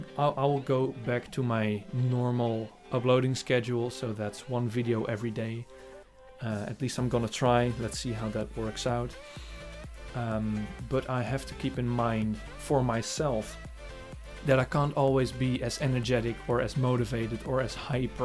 I'll, I'll, go back to my normal uploading schedule so that's one video every day uh, at least I'm gonna try let's see how that works out um, but I have to keep in mind for myself that I can't always be as energetic or as motivated or as hyper